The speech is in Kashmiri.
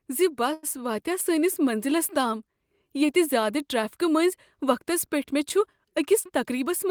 ز بس واتیا سٲنس مٔنزِلس تام ییتہِ زیادٕ ٹریفِكہٕ مٔنٛزۍ وقتس پٮ۪ٹھ مےٚ چھ أکس تقریٖبس